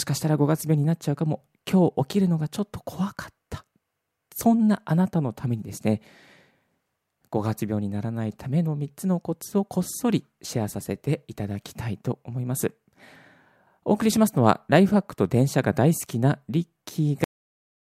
しかしたら5月病になっちゃうかも今日起きるのがちょっと怖かったそんなあなたのためにですね5月病にならないための3つのコツをこっそりシェアさせていただきたいと思いますお送りしますのはライフハックと電車が大好きなリッキー